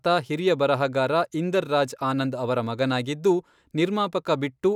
ಹಿರಿಯ ಬರಹಗಾರ ಇಂದರ್ ರಾಜ್ ಆನಂದ್ ಅವರ ಮಗನಾಗಿದ್ದು, ನಿರ್ಮಾಪಕ ಬಿಟ್ಟೂ